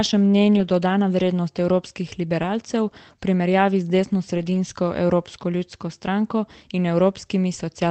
vašem mnenju dodana vrednost evropskih liberalcev v primerjavi z desnosredinsko Evropsko ljudsko stranko in evropskimi